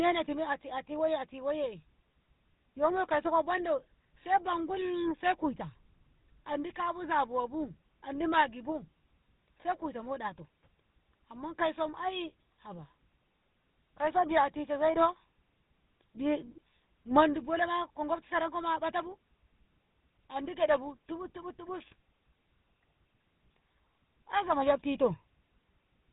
ta ta ato wayye ti wayye yomi yo kauso ko Sai bangul Sai kuita Andi kafi zabuwa Andi Maggi bu Sai kuita mo'dato Amma kausom aei haba kaiso biya a tishe zai do bii mandu bolo ma ko gafti saranko ma a 'bata bu Andi ge'dabu tuku'b tuku'b tubus aei zaman yaftito.